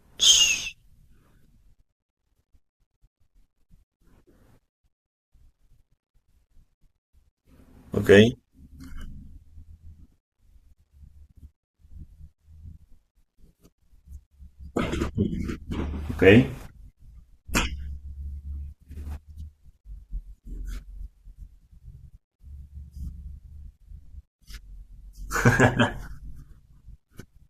Sh, Ok. Ok.